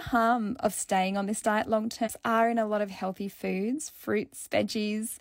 harm of staying on this diet long term? are in a lot of healthy foods, fruits, veggies,